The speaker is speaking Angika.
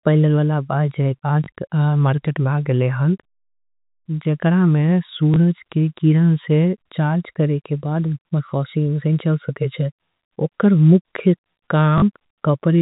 पैनल आ गई ल जेकरा। में सूरज के किरण से चार्ज करे के बाद वॉशिंग। मशीन चल सकय छे एकरा काम कपड़ा